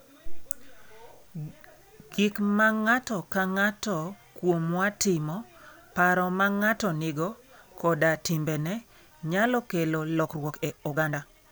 Gik ma ng'ato ka ng'ato kuomwa timo, paro ma ng'ato nigo, koda timbene, nyalo kelo lokruok e oganda.